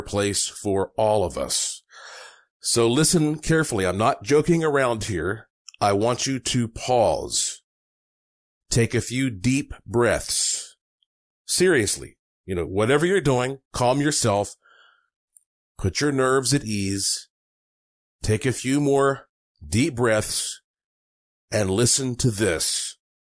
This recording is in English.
place for all of us. So listen carefully. I'm not joking around here. I want you to pause. Take a few deep breaths. Seriously, you know, whatever you're doing, calm yourself. Put your nerves at ease. Take a few more deep breaths and listen to this.